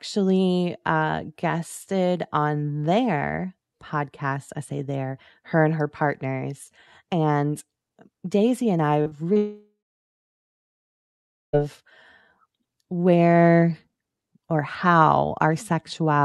actually uh, guested on their podcast. I say there, her and her partners. And Daisy and I really of where or how our sexuality